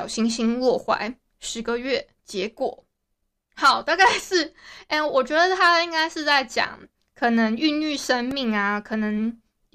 星星落怀十个月，结果好大概是，哎，我觉得他应该是在讲可能孕育生命啊，可能